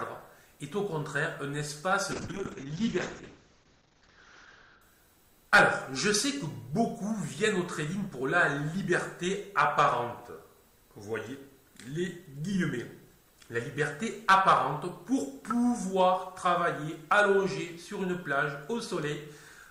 est au contraire un espace de liberté. Alors, je sais que beaucoup viennent au trading pour la liberté apparente. Vous voyez les guillemets la liberté apparente pour pouvoir travailler allongé sur une plage au soleil